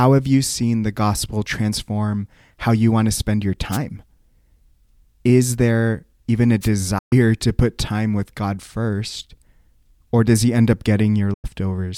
How have you seen the gospel transform how you want to spend your time? Is there even a desire to put time with God first, or does He end up getting your leftovers?